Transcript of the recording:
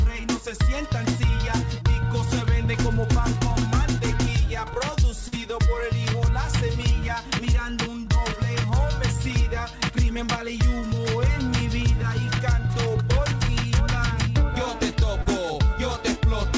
rey no se sienta en silla, pico se vende como pan con mantequilla, producido por el hijo la semilla, mirando un doble homicida, crimen vale y humo